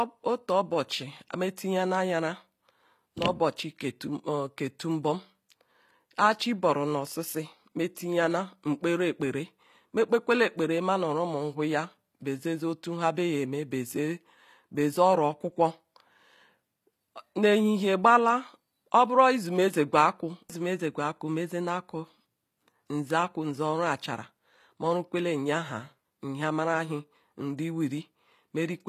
otu obochi nratiyana ayaira nu obochi ketimi bom haji boru no osiesie tiyana nkperu ekpere ma kpekwela ekpere manu rumum huya nzizotu nha beame ma bea zea oro kwukwo nu ehizhie gbala ogboru izi mzegwu akwa mezemakwu nze oru achara morukwele nyha hiamarhehie hriwuri merikele